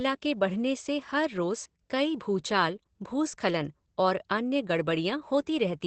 के बढ़ने से हर रोज कई भूचाल, भूस्खलन और अन्य गड़बडियाँ होती रहती